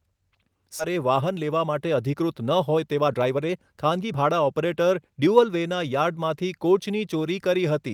સવારે વાહન લેવા માટે અધિકૃત ન હોય તેવા ડ્રાઇવરે ખાનગી ભાડા ઓપરેટર ડ્યુઅલવેના યાર્ડમાંથી કોચની ચોરી કરી હતી.